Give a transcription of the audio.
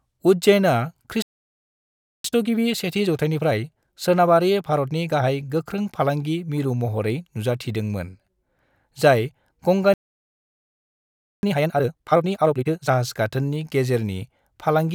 उज्जैनआ खृ. गिबि सेथि जौथाइनिफ्राय सोनाबारि भारतनि गाहाय गोख्रों फालांगि मिरु महरै नुजाथिदोंमोन, जाय गंगानि हायेन आरो भारतनि अरब लैथो जाहाज गाथोननि गेजेरनि फालांगि